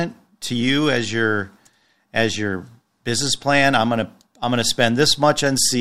to you as your as your business plan? I'm going to I'm going to spend this much on